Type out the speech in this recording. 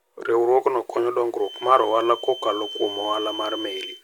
Riwruogno konyo dongruok mar ohala kokalo kuom ohala mar meli.